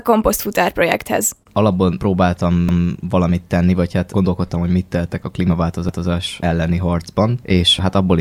komposztfutár projekthez? Alapban próbáltam valamit tenni, vagy hát gondolkodtam, hogy mit teltek a klímaváltozás elleni harcban, és hát abból